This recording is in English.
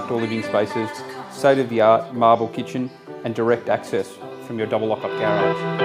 outdoor living spaces, state-of-the-art marble kitchen and direct access from your double lock-up